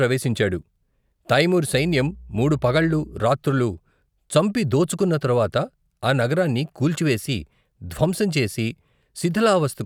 ప్రవేశించాడు, తైమూర్ సైన్యం మూడు పగళ్లు, రాత్రులు చంపి దోచుకున్న తరువాత ఆ నగరాన్ని కూల్చివేసి, ధ్వంసం చేసి, శిథిలావస్థకు